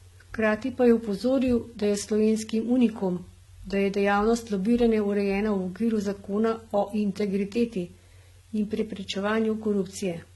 Hkrati pa je opozoril, da je slovenski unikum, da je dejavnost lobiranja urejena v okviru zakona o integriteti in preprečevanju korupcije.